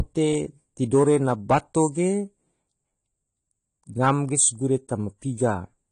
mote tidore na bato ge ngam ge segure toma piga